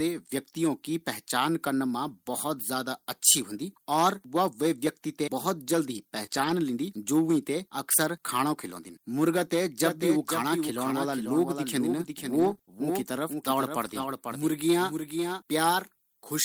व्यक्तियों की पहचान कन्न मा बहुत ज्यादा अच्छी होंदी और वाला वे व्यक्ति ते बहुत जल्दी पछयांण लेंदी जु वी तें अक्सर खाणो खिलौन्दु।